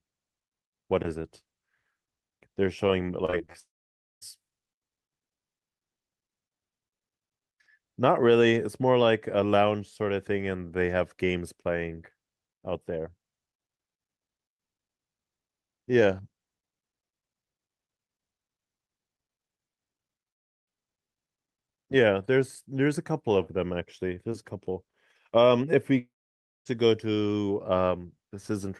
what is it? They're showing like s- games. Not really. It's more like a lounge sort of thing, and they have games playing out there. Yeah. Yeah, there's there's a couple of them actually. There's a couple. Um, if we to go to um, this isn't